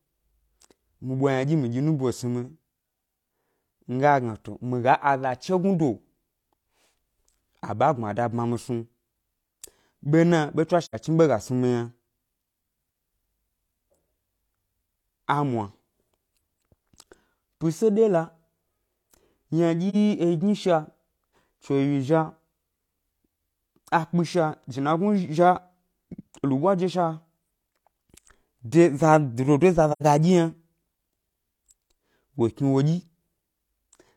mi ɓwa ynaɗyi mi ɗyi nubo é sni mi, mi ga gna to mi ga aza chegnudo a ɓa gbmada bma mi snu, bena be tswashe a chni ɓe ga snu mi yna a mwa, pise ɗo la, ynaɗyi egni shia, chewyi zhia, akpu shia. jenagnu shia, luɓwa je shia de fa dododo ɗye zaza ga ɗyi yna wo kni wo ɗyi.